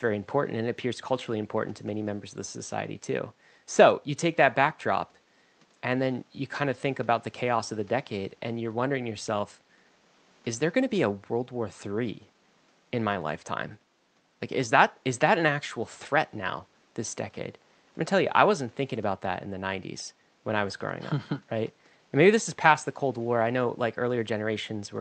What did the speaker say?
very important. And it appears culturally important to many members of the society, too. So you take that backdrop and then you kind of think about the chaos of the decade and you're wondering yourself, is there going to be a World War III in my lifetime? Like, is that is that an actual threat now this decade? I'm gonna tell you, I wasn't thinking about that in the 90s when I was growing up, right? And maybe this is past the Cold War. I know like earlier generations